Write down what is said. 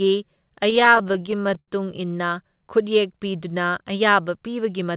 ꯑꯌꯥꯕꯒꯤ ꯃꯇꯨꯡ ꯏꯟꯅ ꯈꯨꯠꯌꯦꯛ ꯄꯤꯗꯨꯅ ꯑꯌꯥꯕ ꯄꯤꯕꯒꯤ